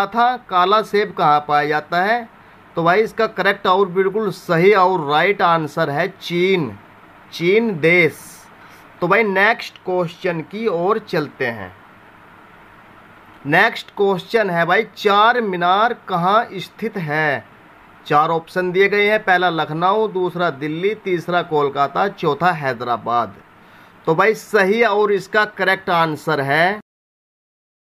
था काला सेब कहाँ पाया जाता है तो भाई इसका करेक्ट और बिल्कुल सही और राइट आंसर है चीन चीन देश तो भाई नेक्स्ट क्वेश्चन की ओर चलते हैं नेक्स्ट क्वेश्चन है भाई चार मीनार कहाँ स्थित है चार ऑप्शन दिए गए हैं पहला लखनऊ दूसरा दिल्ली तीसरा कोलकाता चौथा हैदराबाद तो भाई सही और इसका करेक्ट आंसर है